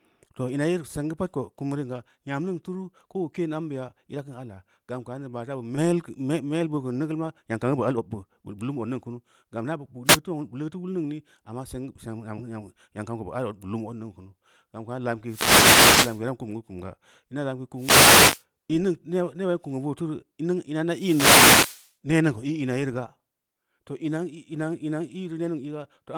toh ina yeru seŋgu paát ot bilu paát toh ina yeru seŋgu paát ko kumurin ga nyam niŋ turu ko ku keń ambeyu nda kən gam kaáne í baa ta kume mel ku mél ku mel bo’o ku nigil ma nyankam guu bu le tu le tu wul niŋne amma seŋ kunu nyam kam lamke kpaŋ seŋ bag lamke kum gu kum ga ina lamke kum garu an niŋ neba-neba o nkum ku bo’o turu nin nda indu nne niŋ ko i ina yeru gaá toh am